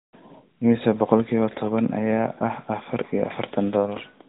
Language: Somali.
Imisa boqolkiiba toban ayaa ah afar iyo afartan dollar?